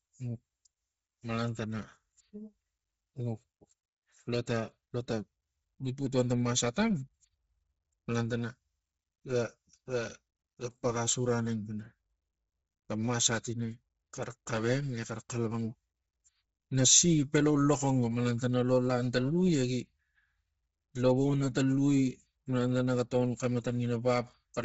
malan tan nuk lota lota lota bitbitua lo ta masat ang malan tana ga- ga- ga- ga paga sura aneng pana ta masat ina xara xaveng exara xalapang nasi ga pelau loxongo malan tana lo lan tang liu egi lovung ina tang lui malan tana ga togon xematan ngina vap xari